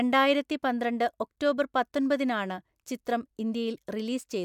രണ്ടായിരത്തിപന്ത്രണ്ട് October പത്തൊന്‍പതിനാണ് ചിത്രം ഇന്ത്യയിൽ റിലീസ്